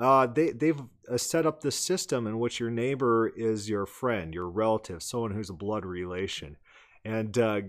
Uh, they they've uh, set up the system in which your neighbor is your friend, your relative, someone who's a blood relation, and uh,